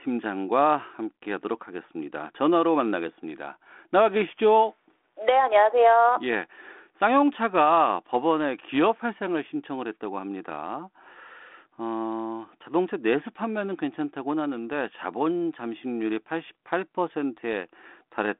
취재팀장과 함께하도록 하겠습니다. 전화로 만나겠습니다. 나와 계시죠? 네, 안녕하세요. 예, 쌍용차가 법원에 기업 회생을 신청을 했다고 합니다. 어, 자동차 내수 판매는 괜찮다고는 하는데 자본 잠식률이 88%에 달했다고